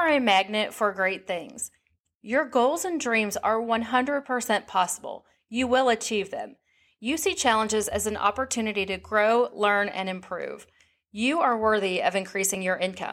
a magnet for great things. Your goals and dreams are 100% possible. You will achieve them. You see challenges as an opportunity to grow, learn, and improve. You are worthy of increasing your income.